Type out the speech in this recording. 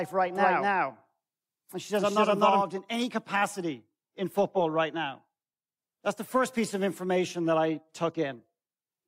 right now? And she says, I'm not involved in any capacity in football right now. That's the first piece of information that I took in.